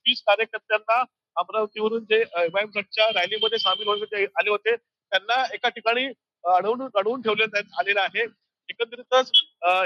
तीस कार्यकर्त्यांना अमरावतीवरून जे एमआयएमच्या रॅलीमध्ये सामील होण्यासाठी आले होते त्यांना एका ठिकाणी अडवून अडवून ठेवले आलेलं आहे एकंदरीतच